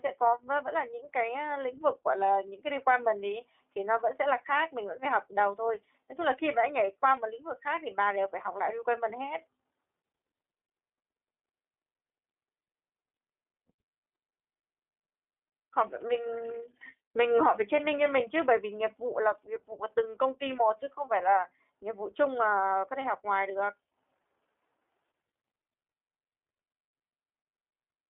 sẽ có vẫn vẫn là những cái ờ, lĩnh vực gọi là những cái requirement ý thì nó vẫn sẽ là khác, mình vẫn phải học từ đầu thôi. Nói chung là khi mà đã nhảy qua một lĩnh vực khác thì bà đều phải học lại requirement hết. họ phải- mình mình họ phải training cho mình chứ bởi vì nghiệp vụ là nghiệp vụ của từng công ty một chứ không phải là nghiệp vụ chung mà có thể học ngoài được